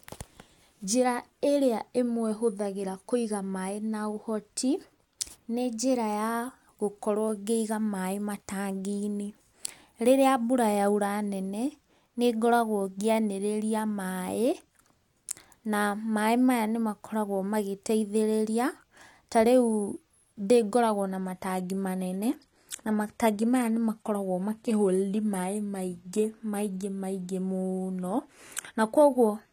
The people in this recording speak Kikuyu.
Njĩra iria ĩmwe gũthagĩra kũiga maaĩ na ũhoti, nĩ njĩra ya gũkorwo ngĩiga maaĩ matangi-inĩ. Rĩrĩa mbura yaura nene, nĩngoragwo ngĩanĩrĩria maaĩ, na maaĩ maya nĩmakoragwo magĩteithĩrĩria, tarĩu ngoragwo na matangi manene, na matangi maya nĩmakoragwo makĩ hold maaĩ maingĩ maingĩ mũũno, nakoguo